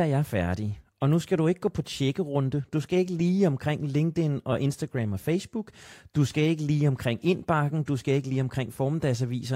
jeg færdig, og nu skal du ikke gå på tjekkerunde. Du skal ikke lige omkring LinkedIn og Instagram og Facebook. Du skal ikke lige omkring indbakken. Du skal ikke lige omkring formiddagsaviserne